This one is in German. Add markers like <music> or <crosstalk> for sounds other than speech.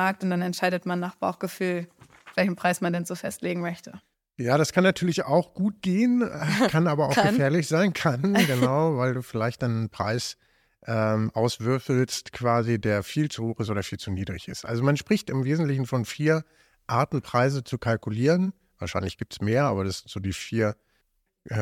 Markt und dann entscheidet man nach Bauchgefühl, welchen Preis man denn so festlegen möchte? Ja, das kann natürlich auch gut gehen, <laughs> kann aber auch kann. gefährlich sein, kann, <laughs> genau, weil du vielleicht einen Preis ähm, auswürfelst, quasi, der viel zu hoch ist oder viel zu niedrig ist. Also man spricht im Wesentlichen von vier Arten, Preise zu kalkulieren. Wahrscheinlich gibt es mehr, aber das sind so die vier